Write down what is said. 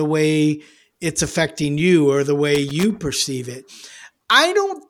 way it's affecting you or the way you perceive it. I don't